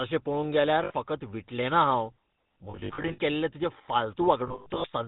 तशें पळोवंक गेल्यार, फकत विटलेंना हांव. म्हजेकडेन केल्ले तुजे फालतू वागणुकेचो